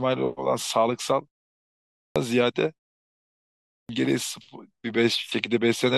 ihtimali olan sağlıksal ziyade dengeli sp- bir beş şekilde beslenerek